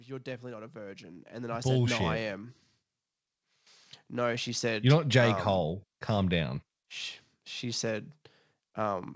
You're definitely not a virgin." And then I Bullshit. said, "No, I am." No, she said, "You're not J um, Cole. Calm down." She, she said, um,